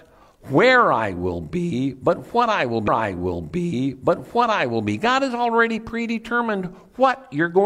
where I will be, but what I will be. God has already predetermined what you're